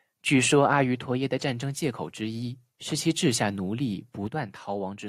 据说阿瑜陀耶的战争藉口之一是其治下奴隶不断逃亡至